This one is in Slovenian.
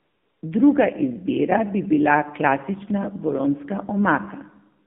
Druga izbira bi bila klasična bolonjska omaka.